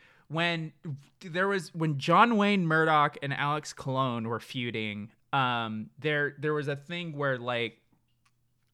when there was when John Wayne Murdoch and Alex Colon were feuding, um there there was a thing where like